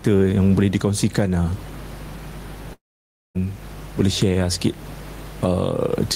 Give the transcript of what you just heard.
yang boleh dikongsikan lah boleh share lah sikit uh,